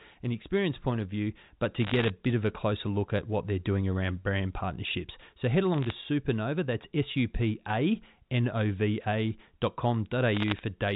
an experience point of view, but to get a bit of a closer look at what they're doing around brand partnerships. So head along to Supanova, that's S U P A nova.com.au for dates